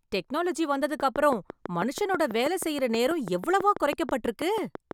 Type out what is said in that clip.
Technology வந்ததுக்கப்புறம் மனுஷனோட வேல செய்யுற நேரம் எவ்வளவோ குறைக்கப்பட்டிருக்கு.